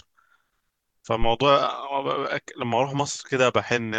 فالموضوع لما اروح مصر كده بحن يا